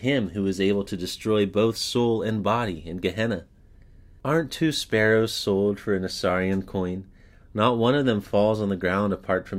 him who is able to destroy both soul and body in Gehenna. Aren't two sparrows sold for an assarion coin? Not one of them falls on the ground apart from